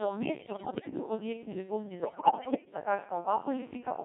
vmes so v Madridu odjeknili bombni napadi, za kar sta oba politika